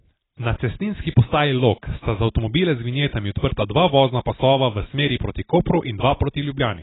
Na cestninski postaji Log sta za avtomobile z vinjetami odprta dva vozna pasova v smeri proti Kopru in dva proti Ljubljani.